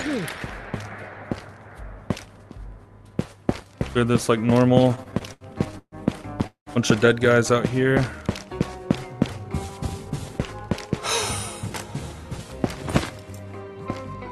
Clear this like normal. Bunch of dead guys out here.